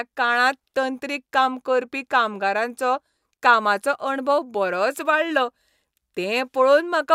काळांत तंत्रीक काम करपी कामगारांचो कामाचो अणभव बरोच वाडलो ते पळोवन म्हाका